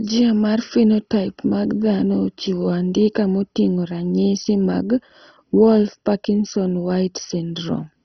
mar phenotype mag dhano ochiwo andika moting`o ranyisi mag Wolff Parkinson White syndrome.